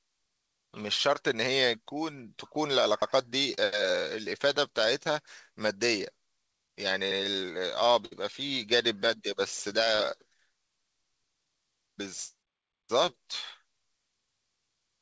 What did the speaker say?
مش شرط ان هي يكون تكون العلاقات دي آه الافادة بتاعتها مادية يعني ال- اه بيبقى فيه جانب مادي بس ده بالظبط